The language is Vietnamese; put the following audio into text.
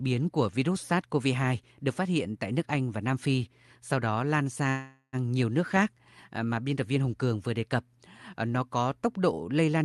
biến của virus SARS-CoV-2 được phát hiện tại nước Anh và Nam Phi, sau đó lan sang nhiều nước khác à, mà biên tập viên hùng Cường vừa đề cập. Nó có tốc độ lây lan